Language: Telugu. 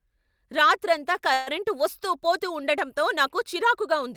రాత్రంతా కరెంటు వస్తూ, పోతూ ఉండడంతో నాకు చిరాకుగా ఉంది.